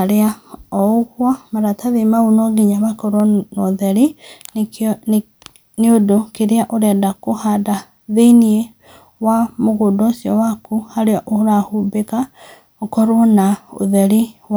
harĩa, o ũguo maratathi mau no nginya makorwo na ũtheri nĩkĩo, nĩ ũndũ kĩrĩa ũrenda kũhanda thĩiniĩ wa mũgũnda ũcio waku harĩa ũrahũmbĩka, gũkorwo na ũtheri